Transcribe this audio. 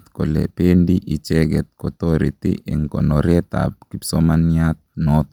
kole bendi icheket kotoreti en konoret ab kipsomaniat noton